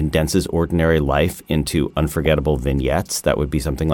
condenses ordinary life into unforgettable vignettes? That would be something like